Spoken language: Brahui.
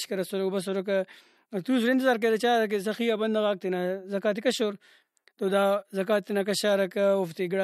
لشکر اسرہ او بسرکہ توسرہ انتظار کریرہ چارہ کہ سخی آ بندغاک تینا زکوٰۃ ئے کشور تو دا زکوٰۃ ئے تینا کشارکہ اوفتے